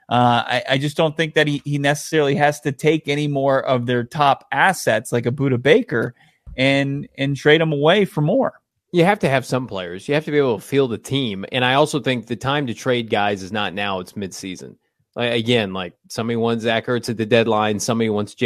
Uh, I, I, just don't think that he, he necessarily has to take any more of their top assets like a Budda Baker and and trade them away for more. You have to have some players. You have to be able to field a team. And I also think the time to trade guys is not now, it's midseason. Like, again, like somebody wants Zach Ertz at the deadline, somebody wants